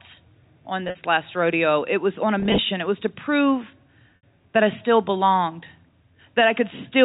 on this last rodeo, it was on a mission, it was to prove that I still belonged, that I could still